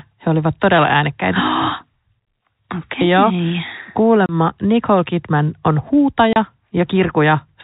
he olivat todella äänekkäitä. Okei. Okay. Joo. Kuulemma Nicole Kidman on huutaja ja kirkuja